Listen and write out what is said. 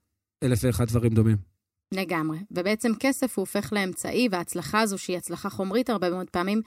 אלף ואחד דברים דומים. לגמרי. ובעצם כסף הוא הופך לאמצעי, וההצלחה הזו, שהיא הצלחה חומרית הרבה מאוד פעמים,